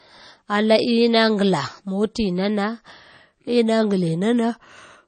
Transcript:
ala ina ngla motina na, ina nghinan